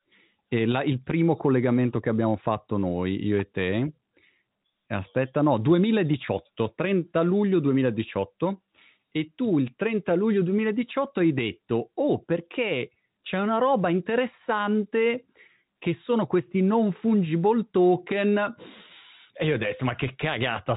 la, il primo collegamento che abbiamo fatto noi, io e te, aspetta, no, 2018, 30 luglio 2018, e tu il 30 luglio 2018 hai detto, oh perché c'è una roba interessante che sono questi non fungible token e io ho detto, ma che cagata